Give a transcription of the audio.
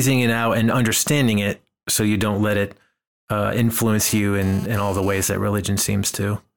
reasoning it out and understanding it so you don't let it uh, influence you in, in all the ways that religion seems to.